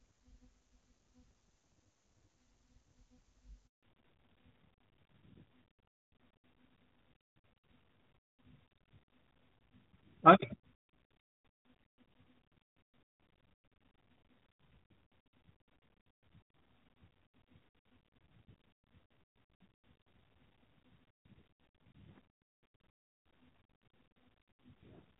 Ah, ouais.